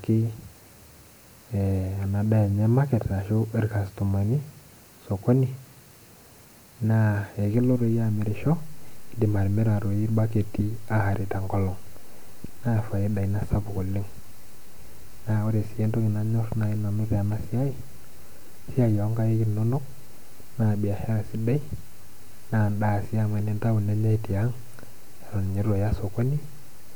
enadaa enye irkastomani osokonina kelo nye amirisho kidim atimira irbaketi aare tenkolong na ore nai entoki nanyor oleng tenasiai na esiai onkaik inonok na biashara sidai na endaa si amu tenitau tiang atan ituya osokoni